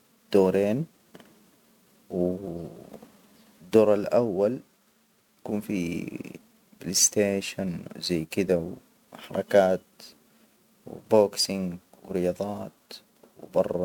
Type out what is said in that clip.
دورين. و الدور الأول يكون في بلاي ستيشن زي كدا، وحركات وبوكسينج ورياضات